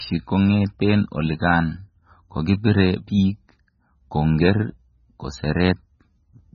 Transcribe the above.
kongeten olikan, kokipire pik, konger, koseret